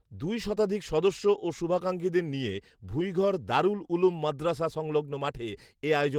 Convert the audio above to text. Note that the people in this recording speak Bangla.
দুই শতাধিক সদস্য ও শুভাকাঙ্ক্ষীদের নিয়ে, ভুইঁঘর দারুল উলুম মাদ্রাসা সংলগ্ন মাঠে এ আয়োজন